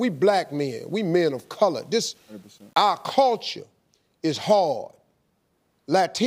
we black men, we men of color. This 100%. our culture is hard. Latino